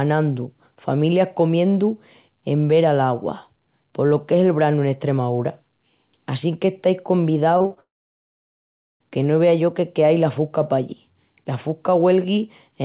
anandu, familias comiendu envera'l augua. Pos lo que es el branu en Estremaúra. Assinque estais convidaus que no vea yo que queais la fusca pallí. La fusca güelvi